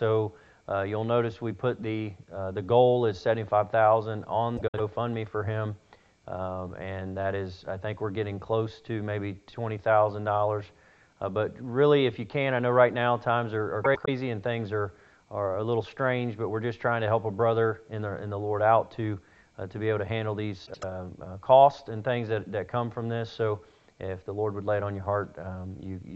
So uh, you'll notice we put the, uh, the goal is 75,000 on the GoFundMe for him. Um, and that is, I think we're getting close to maybe $20,000 uh, but really, if you can, I know right now times are, are crazy and things are, are a little strange, but we're just trying to help a brother in the, in the Lord out to, uh, to be able to handle these um, uh, costs and things that, that come from this. So if the Lord would lay it on your heart, um, you, you